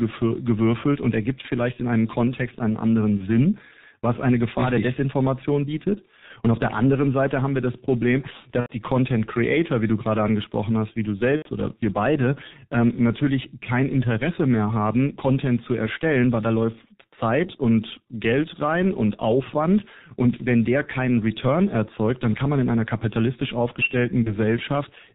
zusammengewürfelt und ergibt vielleicht in einem Kontext einen anderen Sinn was eine Gefahr Richtig. der Desinformation bietet. Und auf der anderen Seite haben wir das Problem, dass die Content Creator, wie du gerade angesprochen hast, wie du selbst oder wir beide, ähm, natürlich kein Interesse mehr haben, Content zu erstellen, weil da läuft Zeit und Geld rein und Aufwand. Und wenn der keinen Return erzeugt, dann kann man in einer kapitalistisch aufgestellten Gesellschaft